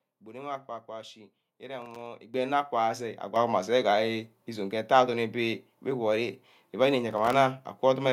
iboneh aku ashi ireme wor ibene akwa ashi amang wor aseh gai izome ke ntag odornibi iworgure iuun iye uguma-nah aku ereme